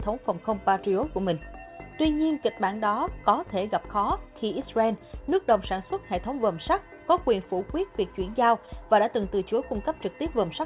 thống phòng không Patriot của mình. Tuy nhiên, kịch bản đó có thể gặp khó khi Israel, nước đồng sản xuất hệ thống vòm sắt, có quyền phủ quyết việc chuyển giao và đã từng từ chối cung cấp trực tiếp vòm sắt